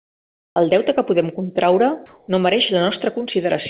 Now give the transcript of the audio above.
El deute que podem contraure no mereix la nostra consideració